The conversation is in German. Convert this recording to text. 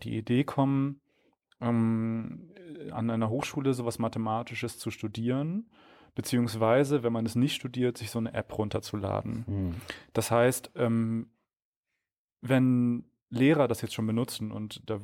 die Idee kommen, ähm, an einer Hochschule sowas Mathematisches zu studieren, beziehungsweise, wenn man es nicht studiert, sich so eine App runterzuladen. Hm. Das heißt, ähm, wenn Lehrer das jetzt schon benutzen, und da